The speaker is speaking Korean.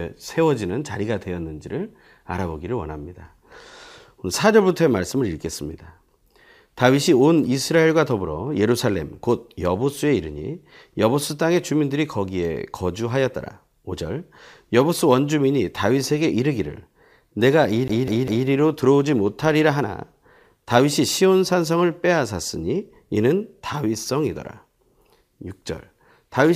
세워지는 자리가 되었는지를 알아보기를 원합니다. 4절부터의 말씀을 읽겠습니다. 다윗이 온 이스라엘과 더불어 예루살렘 곧 여보스에 이르니 여보스 땅의 주민들이 거기에 거주하였더라. 5절 여보스 원주민이 다윗에게 이르기를 내가 이리로 들어오지 못하리라 하나 다윗이 시온 산성을 빼앗았으니 이는 다윗성이더라. 6절. 다윗이